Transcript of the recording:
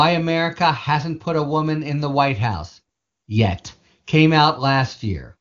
America Hasn't Put a Woman in the White House, yet. Came out last year.